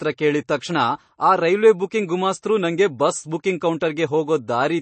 ಕೇಳಿದ್ ತಕ್ಷಣ ಆ railway booking ಗುಮಾಸ್ತ್ರು ನಂಗೆ ಬಸ್ ಬುಕಿಂಗ್ ಕೌಂಟರ್ಗೇ ಹೋಗೋ ದಾರಿ